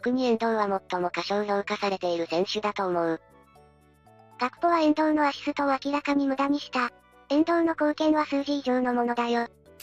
に遠藤は最も過小評価されている選手だと思う。学ポは遠藤のアシストを明らかに無駄にした。遠藤の貢献は数字以上のものだよ。